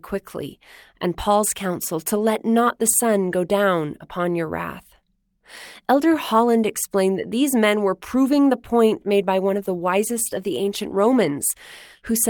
quickly, and Paul's counsel to let not the sun go down upon your wrath. Elder Holland explained that these men were proving the point made by one of the wisest of the ancient Romans, who said